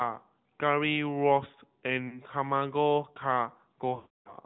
Currywurst and Tamago Kake Gohan